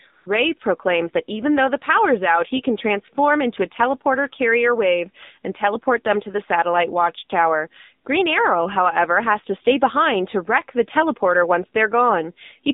Ray proclaims that even though the power's out, he can transform into a teleporter carrier wave and teleport them to the satellite watchtower. Green Arrow, however, has to stay behind to wreck the teleporter once they're gone. He